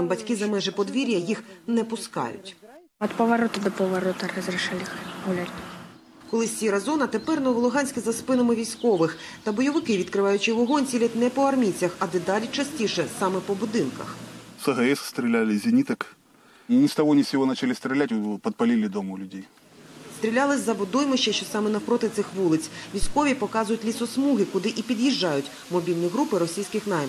батьки за межі подвір'я їх не пускають. От повороту до повороту розрішили гуляти. Коли сіра зона тепер Новолуганське за спинами військових. Та бойовики, відкриваючи вогонь, цілять не по армійцях, а дедалі частіше саме по будинках. З АГС стріляли, зеніток. ні з того, ні з цього почали стріляти, підпалили дому людей. Стріляли з забудоймища, що саме навпроти цих вулиць. Військові показують лісосмуги, куди і під'їжджають мобільні групи російських